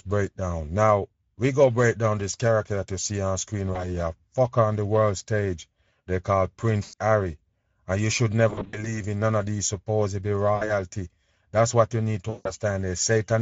breakdown. Now, we go break down this character that you see on screen right here. Fucker on the world stage. They call Prince Harry. And you should never believe in none of these supposed be royalty. That's what you need to understand. They're satanic